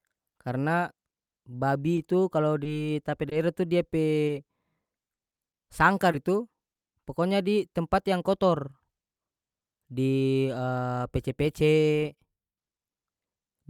karena babi itu kalo di ta pe daerah tu dia pe sangkar itu pokonya di tempat yang kotor di pece-pece